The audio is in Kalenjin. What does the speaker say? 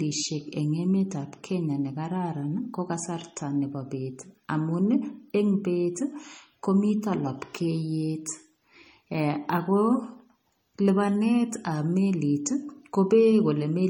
melisheek en emeet ab kenya nekararaan ii ko kasarta nebo bee amuun ii en beet ii komitaa lapkeiyet ako lupaneet ab meliit ii kobeeyeen kole